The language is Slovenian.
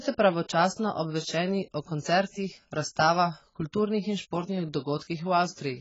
pravočasno obveščeni o koncertih, razstavah, kulturnih in športnih dogodkih v Avstriji!